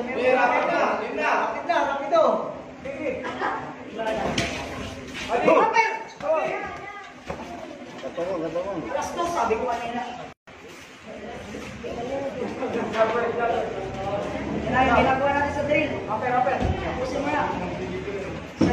Yan ang ginagawa natin sa drill. Open, open. Tapusin mo yan. Side